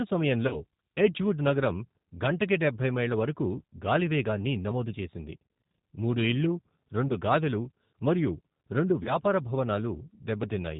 సమయంలో ఎడ్జ్వుడ్ నగరం గంటకి డబ్బై మైళ్ళ వరకు గాలి వేగాన్ని నమోదు చేసింది, మూడు ఇళ్లు, రెండు గాదెలు మరియు రెండు వ్యాపార భవనాలు దెబ్బతిన్నాయి.